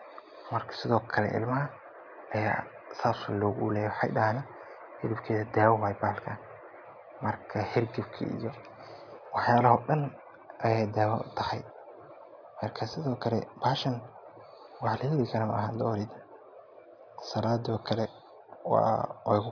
marka sidho kale ilmaha aya saas loogo kuleleya waxay dahaan xilibkeedha dawo waye bahalkaan marka xargaab kii iyo waxayalaha oo daan ayay daawo utahay marka sidhii okale bahashan waxa lageheli kara salaadi oo kale